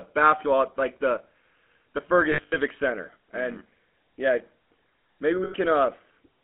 of basketball at like the the Fergus Civic Center. Mm-hmm. And mm-hmm. yeah, maybe we can uh